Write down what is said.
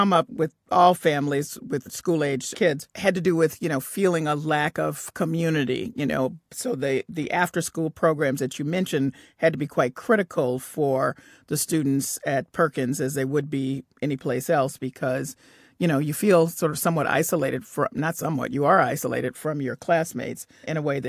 come up with all families with school age kids had to do with you know feeling a lack of community. You know, so the the after school programs that you mentioned had to be quite critical for the students at Perkins as they would be any place else because you know, you feel sort of somewhat isolated from not somewhat, you are isolated from your classmates in a way